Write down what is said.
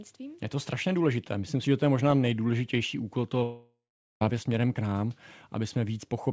Je to strašně důležité. Myslím si, že to je možná nejdůležitější úkol toho právě směrem k nám, aby jsme víc pochopili